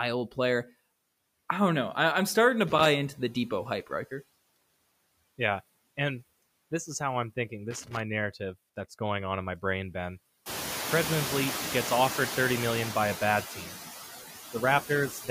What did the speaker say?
player. I don't know. I, am starting to buy into the Dipo hype, Riker. Yeah, and this is how I'm thinking. This is my narrative that's going on in my brain, Ben. Fred VanVleet, he gets offered 30 million by a bad team. The Raptors, they